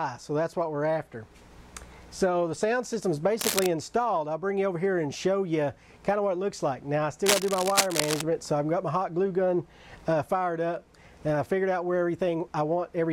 So that's what we're after. So the sound system is basically installed. I'll bring you over here and show you kind of what it looks like. Now I still got to do my wire management, so I've got my hot glue gun uh, fired up and I figured out where everything I want